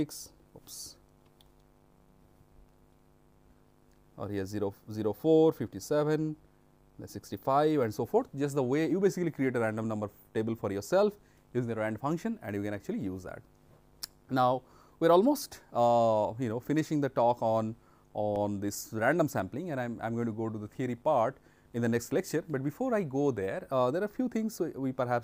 6 oops, or here 0, 0 4 57 the 65 and so forth just the way you basically create a random number table for yourself using the rand function and you can actually use that. Now, we are almost uh, you know finishing the talk on on this random sampling and I am going to go to the theory part in the next lecture, but before I go there, uh, there are a few things we, we perhaps